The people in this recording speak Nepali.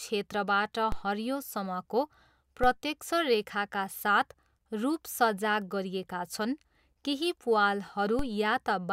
क्षेत्रबाट हरियोसम्मको प्रत्यक्ष रेखाका साथ रूपसज्जा गरिएका छन्, केही प्वालहरू या त